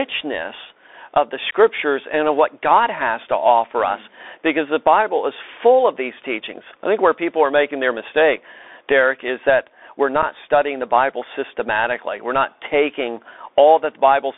richness of the scriptures and of what God has to offer us mm. because the Bible is full of these teachings. I think where people are making their mistake, Derek, is that we're not studying the Bible systematically. We're not taking all that the Bible